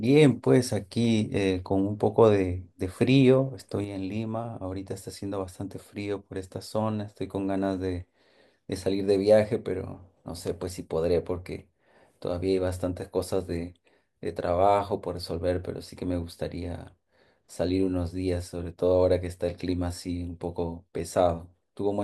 Bien, pues aquí eh, con un poco de, de frío, estoy en Lima, ahorita está haciendo bastante frío por esta zona, estoy con ganas de, de salir de viaje, pero no sé pues si podré porque todavía hay bastantes cosas de, de trabajo por resolver, pero sí que me gustaría salir unos días, sobre todo ahora que está el clima así un poco pesado. ¿Tú cómo